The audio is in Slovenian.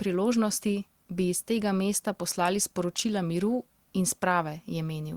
priložnosti bi iz tega mesta poslali sporočila miru in sprave, je menil.